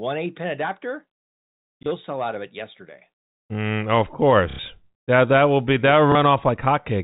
one 8 pin adapter, you'll sell out of it yesterday. Mm, oh, of course. That that will be that will run off like hotcakes,